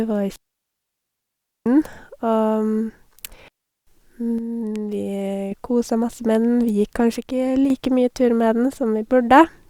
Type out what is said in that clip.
var jo hunden, og vi kosa masse med den, vi gikk kanskje ikke like mye turer med den som vi burde.